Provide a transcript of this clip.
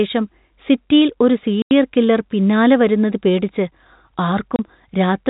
സിറ്റിയില്‍ ഒരു serial killer പിന്നാലെ വരുന്നത് പേടിച്ച് ആര്‍ക്കും രാത്രി